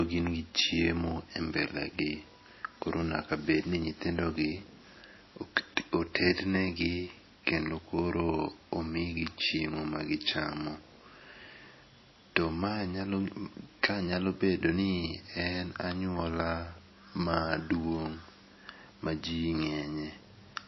gin gi chiemo e mbele gi koro nyaka bed ni nyithindogie otednegi kendo koro omigi chiemo magichamo, to ma ka nyalo bedo ni en anyuola maduong' maji ng'enye